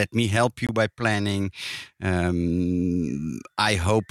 let me help you by planning um, I hope